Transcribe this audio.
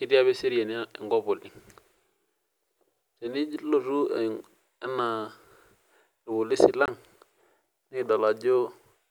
ketii apa eseriani enkop oleng'. Tenilotu eh enaa ilpolisi lang' nikidol ajo